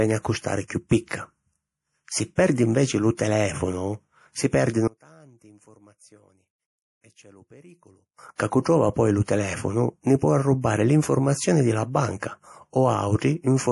veni a custari chiù picca. Si perdi nveci lu telèfonu, si pèrdinu tanti informazioni e c’è lu perìculu ca cu’ trova poi lu telèfonu ni po arrubbari l'informazioni di la banca o àutri